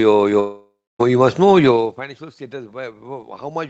your you must know your financial status whe~ how much